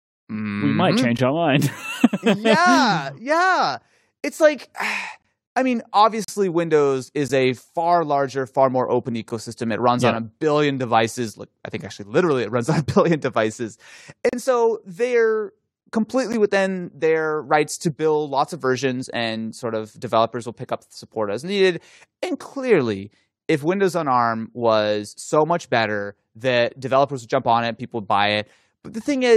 Mm-hmm. We might mm-hmm. change our mind. yeah, yeah. It's like, I mean, obviously, Windows is a far larger, far more open ecosystem. It runs yeah. on a billion devices. Look, I think actually, literally, it runs on a billion devices. And so they're completely within their rights to build lots of versions, and sort of developers will pick up the support as needed. And clearly, if Windows on ARM was so much better that developers would jump on it, people would buy it. But the thing